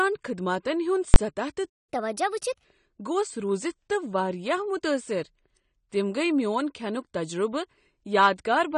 خدماتن ہُنٛد سطح تہٕ توجہ وٕچھِتھ گوس روٗزِتھ تہ واریاہ متاثر، تم گٔیہ میون كھینُک تجربہٕ یادگار